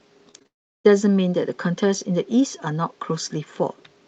doesn't mean that the contests in the East are not closely fought